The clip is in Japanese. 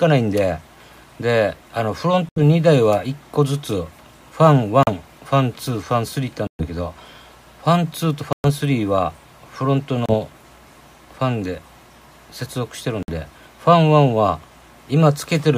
かないんでであのフロント2台は1個ずつファン1ファン2ファン3ってあるんだけどファン2とファン3はフロントのファンで接続してるんでファン1は今つけてる